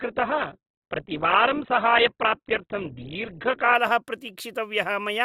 कृतः, प्रतिवारं सहायप्राप्त्यर्थं दीर्घकालः प्रतीक्षितव्यः मया।